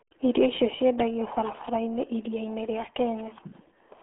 Irio icio ciendagio barabara-inĩ iria-inĩ rĩa Kenya.